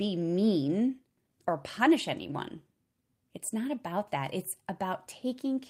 be mean or punish anyone. It's not about that. It's about taking